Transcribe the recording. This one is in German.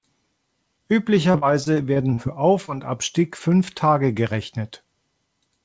Üblicherweise werden für Auf- und Abstieg fünf Tage gerechnet.